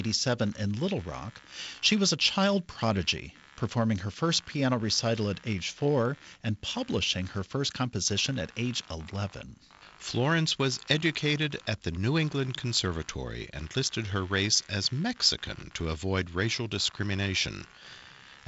1887 in Little Rock, she was a child prodigy, performing her first piano recital at age four and publishing her first composition at age 11. Florence was educated at the New England Conservatory and listed her race as Mexican to avoid racial discrimination.